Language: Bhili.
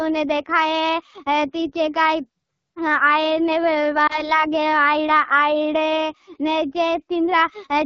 ने देखाये ती जे काई आयन लागें आईड़ा आईड़े ने जे। पीचाँ